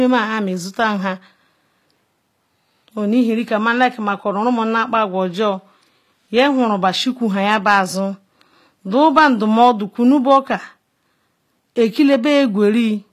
ma izutam nha kunnu ihiru ma likerim nwem ma men hujul ya wuru ba suckua dunba ndumodu kun ubaoka akila boya guri